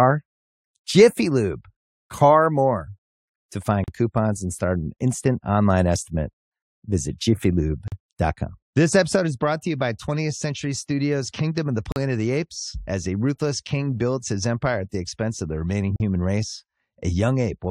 car? Jiffy Lube, car more. To find coupons and start an instant online estimate, visit jiffylube.com. This episode is brought to you by 20th Century Studios' Kingdom of the Planet of the Apes. As a ruthless king builds his empire at the expense of the remaining human race, a young ape will